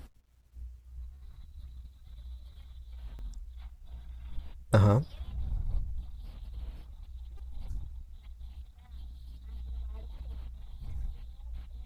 Ajá.